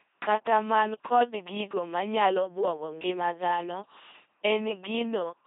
kata man kod gigo manyalo buogo ngima dhano, en gino